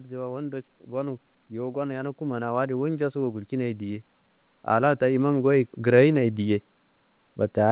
adi di wundo wunu yuwu gonum yadum kummanayi awo adiyi wun njosuwo gulcina ye diye a la ta imamiyi goyi girayina ye diye. Wette a